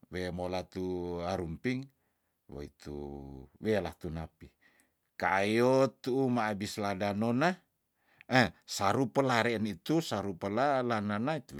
wea molatu arumping oitu weala tunapi ka ayo tuuh maabis ladanona eh saru pelaren itu saru pela lanana itu